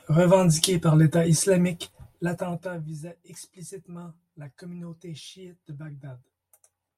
Revendiqué par l'État islamique, l'attentat visait explicitement la communauté chiite de Bagdad.